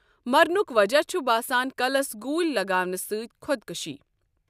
مرنُک وجہ چُھِ باسان کَلَس گوٗلۍ لگاونہ سۭتۍخۄد کُشی ۔